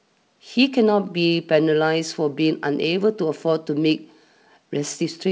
he cannot be penalised for being unable to afford to make restitution